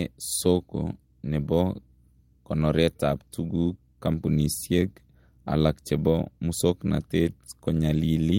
soko nebo konoretab tukuk kampunisyeek alak chebo musoknotet konyalili